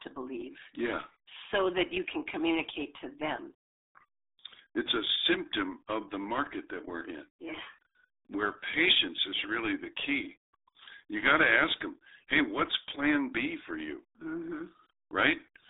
to believe. Yeah. So that you can communicate to them. It's a symptom of the market that we're in. Yeah. Where patience is really the key. You got to ask them, "Hey, what's plan B for you?" hmm Right?